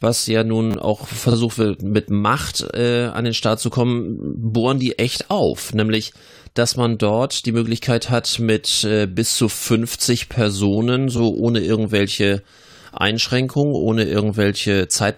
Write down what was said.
was ja nun auch versucht wird, mit Macht äh, an den Start zu kommen, bohren die echt auf. Nämlich, dass man dort die Möglichkeit hat, mit äh, bis zu 50 Personen, so ohne irgendwelche Einschränkungen, ohne irgendwelche